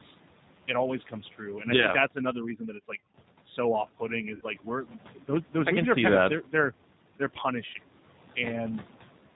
it always comes true, and I yeah. think that's another reason that it's like so off-putting is like we're th- those those I movies are kind that. of they're, they're they're punishing and